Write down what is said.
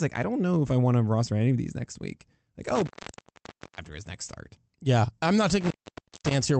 like I don't know if I want to roster any of these next week. Like oh after his next start. Yeah, I'm not taking stance here